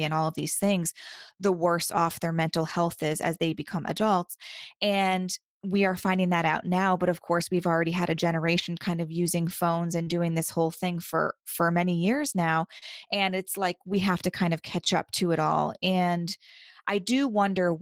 and all of these things, the worse off their mental health is as they become adults. And we are finding that out now but of course we've already had a generation kind of using phones and doing this whole thing for for many years now and it's like we have to kind of catch up to it all and I do wonder